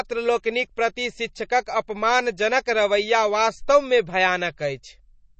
लोकनि क प्रति शिक्षकक अपमानजनक रवैया वास्तवमे भयानक अछि।